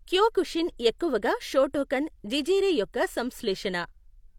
Kyokushin ఎక్కువగా Shotokan, జిజె రై యొక్క సంశ్లేషణ.